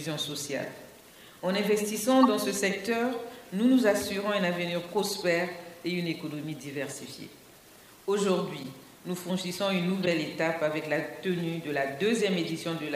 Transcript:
sociale. En investissant dans ce secteur, nous nous assurons un avenir prospère et une économie diversifiée. Aujourd'hui, nous franchissons une nouvelle étape avec la tenue de la deuxième édition de